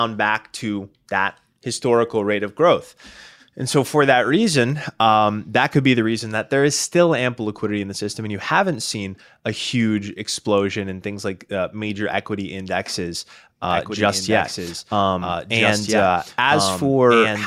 back to that historical rate of growth. And so, for that reason, um, that could be the reason that there is still ample liquidity in the system, and you haven't seen a huge explosion in things like uh, major equity indexes uh, just yet. Um, and uh, as for how